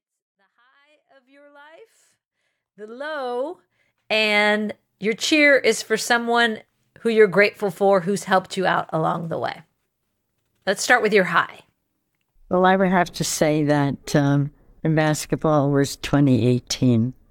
it's the high of your life, the low, and your cheer is for someone who you're grateful for who's helped you out along the way. Let's start with your high. Well, I would have to say that um, in basketball was 2018